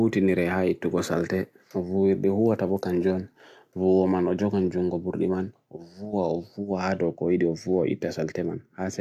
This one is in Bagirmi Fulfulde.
hoote ni reha itu go salte Hove, de hoot apokan jon Ho vo man ojo kan jongo burdi man Ho vo hado ko ide ho vo ita salte man Hase